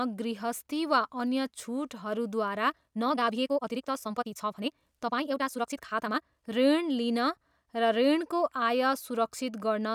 गृहस्थी वा अन्य छुटहरूद्वारा नगाभिएको अतिरिक्त सम्पत्ति छ भने, तपाईँ एउटा सुरक्षित खातामा ऋण लिन र ऋणको आय सुरक्षित गर्न